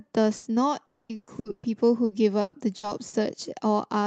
does not include people who give up the job search or are